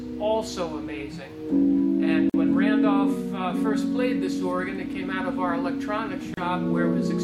also amazing. And when Randolph uh, first played this organ, it came out of our electronic shop where it was